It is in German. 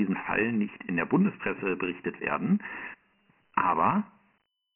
diesen Fall nicht in der Bundespresse berichtet werden. Aber